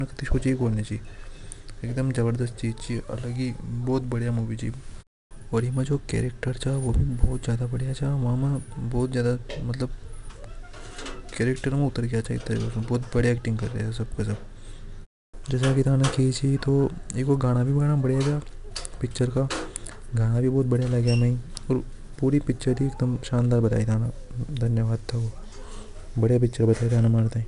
कड़ी सोची नि चि एक दम जबर दस्त चीज चि मतलब। बहुत बढ़िया पिक्चर छ मतलब एक दम कैरेक्टर में उतर गया भूत बढ़िया एक्टिंग कर राय च अब के सब तो एक गाना भी गाना बढ़िया च पिक्चर का भूत बढ़िया लगाया मै पूरी पिचर ही शानदार लगी मै धन्यवाद थको बहुत बढ़िया लगनी मै ई